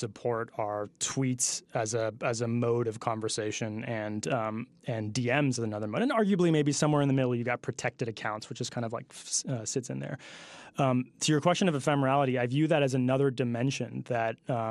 support are tweets as a as a mode of conversation, and um, and DMs as another mode, and arguably maybe somewhere in the middle you've got protected accounts, which is kind of like uh, sits in there. Um, to your question of ephemerality, I view that as another dimension that